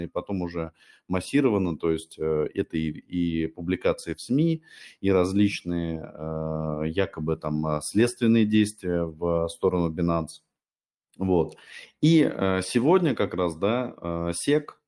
потом уже массированно, то есть это и, и публикации в СМИ, и различные якобы там следственные действия в сторону Binance. Вот. И сегодня как раз, да, Сек.